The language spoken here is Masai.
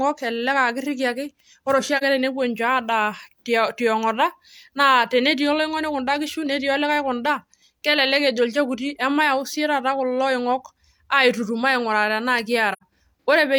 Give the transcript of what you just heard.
oingok na kelelek aa kirikiaki, ore oshiake tenepuo inchoo adaa tiangata na tenetii oloingoni kunda kishu natii olikae kundakishu kelelek ejo ilchekuti mayauu siyie kulo oing'ok aitutum aingurai tenaa keerai. Ore